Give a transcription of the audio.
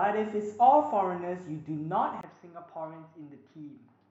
but if it's all foreigners you do not have Singaporeans in the team